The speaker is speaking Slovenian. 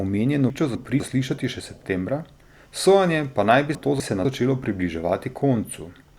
omenjeno pričo zaslišati še septembra, sojenje pa naj bi se nato začelo približevati koncu.